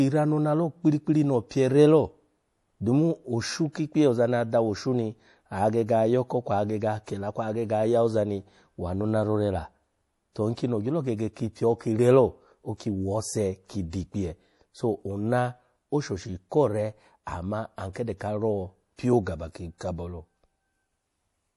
rano ona lo, kpiri-kpiri no pye re lo, dumu oshu ki ikpiye ozani ya dawo oshu ni agege ayoko kwa agege akela kira agege aya awoza ni wano na rore la, to nkini ogyo gege ki pyo relo, oki wo ose ki di ikpiye, so, ona ashoshi ko re ama an kede ka ro pyogaba ka abo lo.